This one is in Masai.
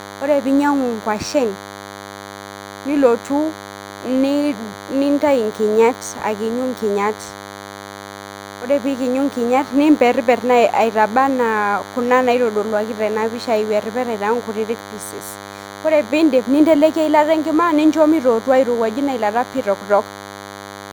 ore pinyiang'u inkwashen, nilotu, nintayu inkinyat, akinyu nkinyat. Ore pintayu nkinyat , niperper naa aitaba anaa kuna naitoduaki tena pisha, aiperper aitaa nkutitik pieces. Ore piindip, ninteleki eilata enkima, nincho mitootua pi airowuaji ina ilata pi aitoktok,